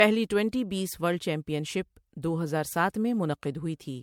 پہلی ٹوئنٹی بیس world championship دو ہرار ساتھ میں منعقد ہوئی تھی۔